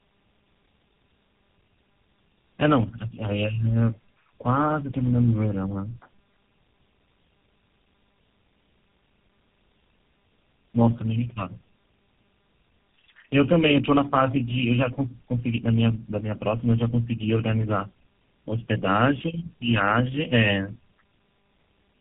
É, não. aqui- Aí é quase terminando o verão, né? Nossa, nem me fala. Eu também, eu tô na fase de... Eu já cons- consegui, da minha, da minha próxima, eu já consegui organizar hospedagem, viagem, é...